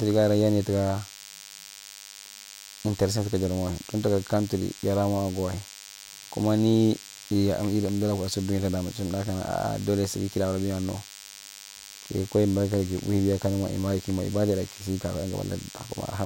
gaaren yen dadi kuka inta set kadar mawa imtuka country jada mwa ago wa kuma ni yinda emdura kuda surdunyae ta dami chim tda kana a a dole sugi kilaa wuli ya no yi ko ibaa kan kana kilaa wula kilaa mwa ibaa datna kisi ki ta kwa da gaba kwa